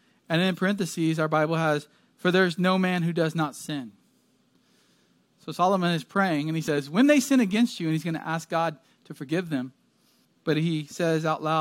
and in parentheses our Bible has for there's no man who does not sin. So Solomon is praying and he says, when they sin against you and he's going to ask God to forgive them, but he says out loud,